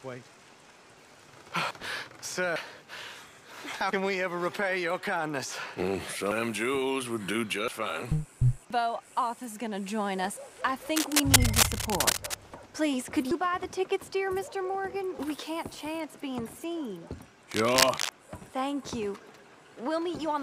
Sir, how can we ever repay your kindness? Mm, some them jewels would do just fine. Bo, Arthur's gonna join us. I think we need the support. Please, could you buy the tickets, dear Mr. Morgan? we can't chance being seen. Sure. Thank you. We'll meet you on